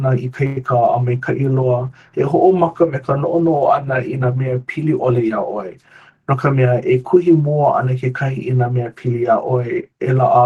ikaika a maikaʻi loa e hoʻomaka me ka noʻonoʻo ʻana i nā mea pili ʻole iā ʻoe. No ka mea e kuhi mua ana kekahi i nā mea pili iā ʻoe e laʻa